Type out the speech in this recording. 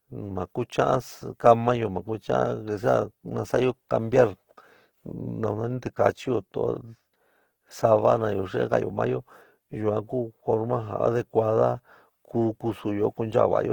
ma kucha'an kamayo ma kucha'an que sea na sa'ayo cambiar nanani tikachɨó, todo sabanayo xi a ka ka'anyo mayo yuan ku forma ja adecuada ku kusuyoó kuncha'a va'ayo